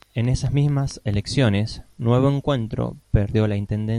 En esas mismas elecciones, Nuevo Encuentro perdió la intendencia